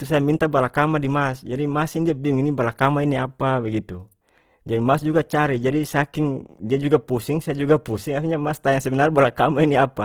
saya minta balakama di mas jadi mas ini dia bingun ini balakama ini apa begitu jadi mas juga cari jadi saking dia juga pusing saya juga pusing ahirnya mas tanya sebenarnya balakama ini apa